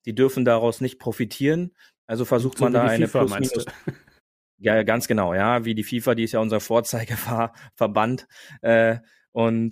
die dürfen daraus nicht profitieren. Also versucht so man da eine FIFA, Plus minus. Ja, ganz genau, ja, wie die FIFA, die ist ja unser Vorzeigeverband. Äh, und